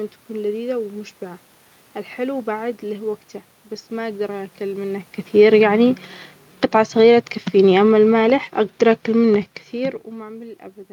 تكون لذيذة ومشبعة .الحلو بعد له وقته بس ما اقدر اكل منه كثير يعني قطعة صغيرة تكفيني اما المالح اقدر اكل منه كثير وما مل أبداَ